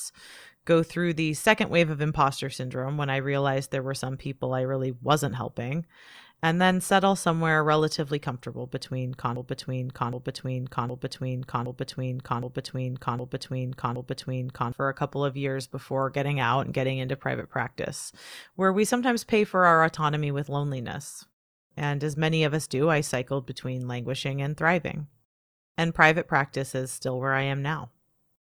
go through the second wave of imposter syndrome when I realized there were some people I really wasn't helping, and then settle somewhere relatively comfortable between confidence for a couple of years before getting out and getting into private practice, where we sometimes pay for our autonomy with loneliness. And as many of us do, I cycled between languishing and thriving. And private practice is still where I am now.